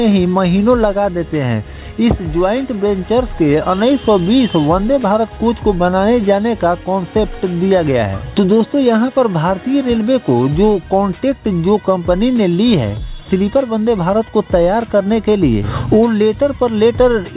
ही महीनों लगा देते हैं इस ज्वाइंट वेंचर्स के बीस वंदे भारत कोच को बनाने जाने का कॉन्सेप्ट दिया गया है तो दोस्तों यहाँ पर भारतीय रेलवे को जो कॉन्टेक्ट जो कंपनी ने ली है स्लीपर वंदे भारत को तैयार करने के लिए वो लेटर पर लेटर